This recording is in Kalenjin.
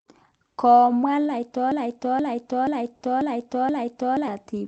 Komwa laitoryat ratiba